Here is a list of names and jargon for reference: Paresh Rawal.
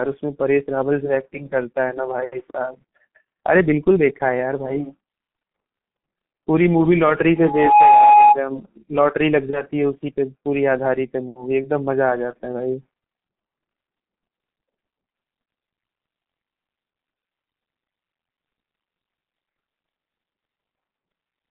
उसमें परेश रावल जो एक्टिंग करता है ना भाई साहब अरे बिल्कुल देखा है यार भाई पूरी मूवी लॉटरी पे बेस है यार एकदम लॉटरी लग जाती है उसी पे पूरी आधारित है मूवी एकदम मजा आ जाता है भाई